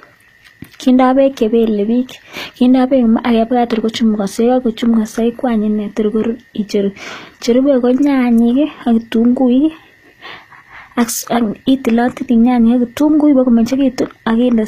kindai pek chepelepich cherube konyanyeek ak kitunguuik